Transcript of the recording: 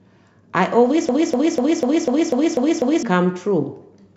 I always come true